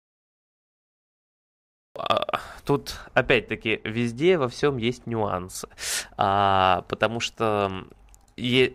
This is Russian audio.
а, тут, опять-таки, везде во всем есть нюансы. А, потому что... Е-